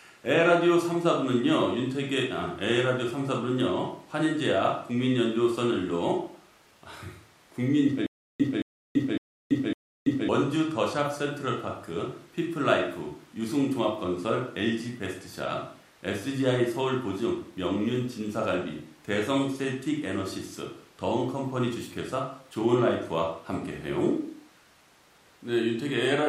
에라디오 3, 4부는요, 윤택의, 아, 에라디오 3, 4부는요, 환인제약, 국민연료, 선연료, 국민연료, 원주 더샵 센트럴파크, 피플라이프, 유승종합건설, LG베스트샵, SGI 서울 보증, 명륜 진사갈비, 대성 셀틱 에너시스, 더운 컴퍼니 주식회사 좋은 라이프와 함께 해요. 네, 윤택의